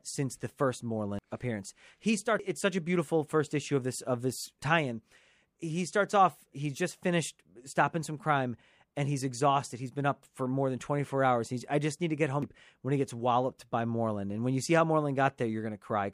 since the first Morlun appearance. He starts it's such a beautiful first issue of this of this tie-in he starts off, he's just finished stopping some crime and he's exhausted. He's been up for more than 24 hours. He's, I just need to get home sleep when he gets walloped by Morlun. And when you see how Morlun got there, you're going to cry because